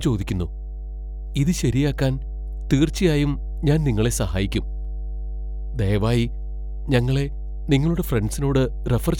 ചോദിക്കുന്നു, ഇത് ശെരിയാക്കാൻ തീർച്ചയായും ഞാൻ നിങ്ങളെ സഹായിക്കും. ദയവായി ഞങ്ങളെ നിങ്ങളുടെ ഫ്രണ്ട്സിനോട് റഫർ